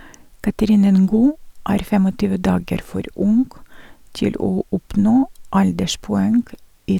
Catherine Ngo er 25 dager for ung til å oppnå alderspoeng i